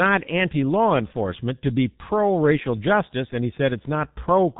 not anti law enforcement to be pro racial justice, and he said it's not pro